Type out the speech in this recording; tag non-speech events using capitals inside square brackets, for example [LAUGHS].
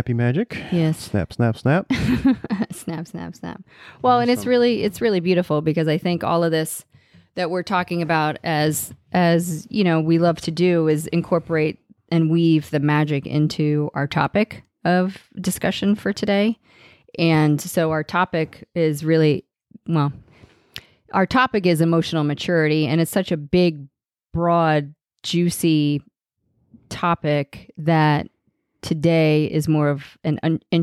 magic. Yes. Snap, snap, snap. [LAUGHS] snap, snap, snap. Well, awesome. and it's really it's really beautiful because I think all of this that we're talking about as as, you know, we love to do is incorporate and weave the magic into our topic of discussion for today. And so our topic is really well, our topic is emotional maturity and it's such a big broad juicy topic that today is more of an un-